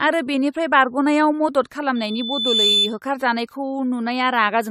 आरो बेनिफ्राय बारग'नायाव मदद खालामनायनि बदलै होखारजानायखौ नुनाया रागा